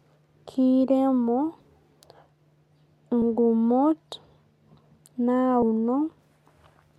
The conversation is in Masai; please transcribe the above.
kiremo igumot nauno